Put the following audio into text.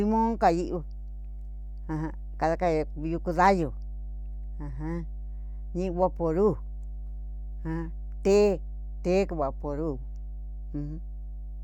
limon kayiiyu ajan kade kaikuiyo kudayu ajan kade kakuiyu kudayu ajan ñii vaporu an te te vaporu ujun.